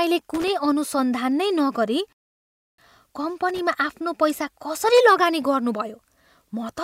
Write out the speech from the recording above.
कुनै अनुसन्धान नै नगरी कम्पनीमा आफ्नो पैसा कसरी लगानी गर्नुभयो? म त